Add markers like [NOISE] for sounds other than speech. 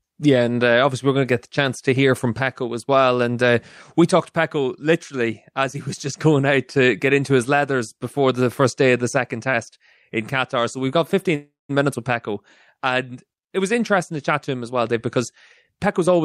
Yeah, and uh, obviously we're going to get the chance to hear from Pecco as well. And uh, we talked to Pecco literally as he was [LAUGHS] just going out to get into his leathers before the first day of the second test in Qatar. So we've got 15 minutes with Pecco, and it was interesting to chat to him as well, Dave, because Pecco's always